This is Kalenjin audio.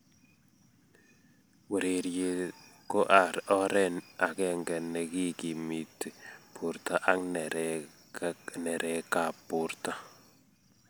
Urerie ko oree akenge ne kikimiti borto ak neree kab borto.